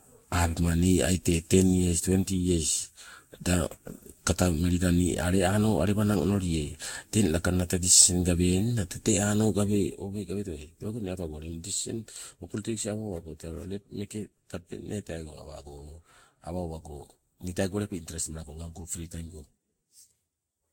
apema ni aite ten years, twenty years tee kata melila nii ale ano alewanang onoliai, teng lakanna tee disisen gaweaingna, tee te ano owei gaweai. Tewago inne apago o decision o politiks awa owago tee lepo interest malako ngang go free time go.